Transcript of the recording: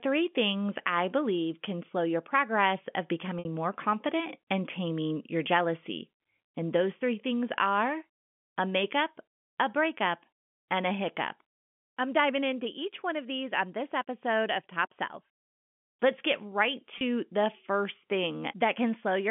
three things I believe can slow your progress of becoming more confident and taming your jealousy. And those three things are a makeup, a breakup, and a hiccup. I'm diving into each one of these on this episode of Top Self. Let's get right to the first thing that can slow your